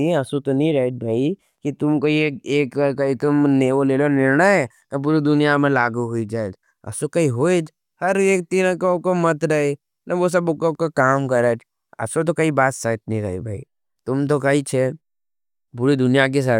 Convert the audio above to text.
नहीं, असो तो नहीं रहा हज भाई कि तुम कोई एक, काई तुम नेवो लेलो निर्णा हज तो पूरी दुनिया में लागव होई जाएग़। असो काई होईज, हर व्यक्तिनें कौको मत रहे। न वो सब कौको काम करेज असो तो काई बात सर्थ नहीं रहा हज। भाई तुम तो काई चे, पूरी दुनिया के